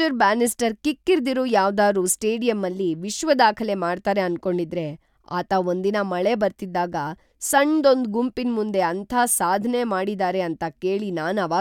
Bannister ಕಿಕ್ಕಿರ್ದಿರೋ ಯಾವ್ದಾದ್ರೂ ಸ್ಟೇಡಿಯಮ್ಮಲ್ಲಿ ವಿಶ್ವದಾಖಲೆ ಮಾಡ್ತಾರೆ ಅನ್ಕೊಂಡಿದ್ರೆ ಆತ ಒಂದಿನ ಮಳೆ ಬರ್ತಿದ್ದಾಗ ಸಣ್ದೊಂದ್‌ ಗುಂಪಿನ್‌ ಮುಂದೆ ಅಂಥ ಸಾಧ್ನೆ ಮಾಡಿದಾರೆ ಅಂತ ಕೇಳಿ ನಾನ್‌